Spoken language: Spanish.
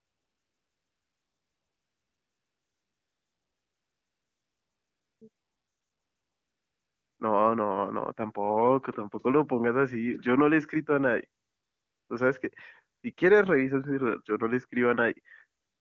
No, no, no, tampoco, tampoco lo pongas así. Yo no le he escrito a nadie. O sea, es que si quieres revisas mi celular, yo no le escribo a nadie.